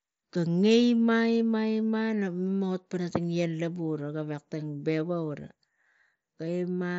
ga ngei ina ina e na naga ot pana tang ien lavu gura gavek tang beva gura ga ima